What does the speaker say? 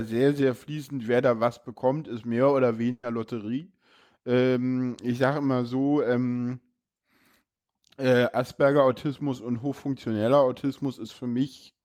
sehr, sehr fließend. Wer da was bekommt, ist mehr oder weniger Lotterie. Ähm, ich sage immer so, ähm, äh, Asperger Autismus und hochfunktioneller Autismus ist für mich